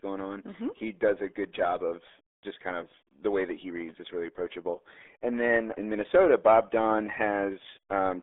going on. Mm-hmm. He does a good job of just kind of the way that he reads is really approachable. And then in Minnesota, Bob Don has um,